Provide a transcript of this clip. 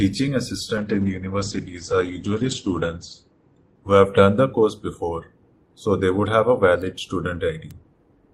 teaching assistant in universities are usually students who have done the course before, so they would have a valid student ID.